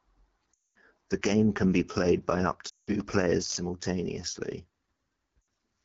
The game can be played by up to players simultaneously.